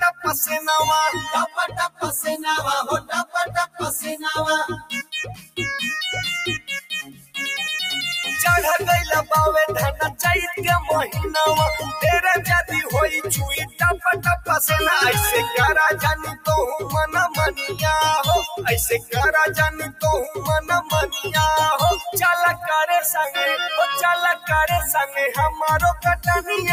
टप सेनावा टप टप सेनावा हो टप टप सेनावा चढ़ गइल बावे धन चैत के महीनावा तेरे जाति होई चुई टप टप सेना ऐसे करा जानी तो हूँ मना मनिया हो ऐसे करा जानी तो हूं करे हो चल हमारो कटनिया